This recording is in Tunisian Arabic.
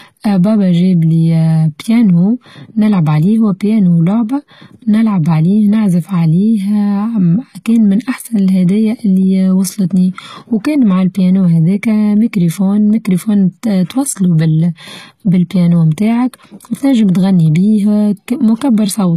بابا چاب لي بيانو نلعب عليه هو بيانو لعبة نلعب عليه نعزف عليه كان من أحسن الهدايا اللي وصلتني، وكان مع البيانو هذاكا ميكروفون-ميكروفون توصلوا بالبيانو بتاعك تچ تغني بيه مكبر صوت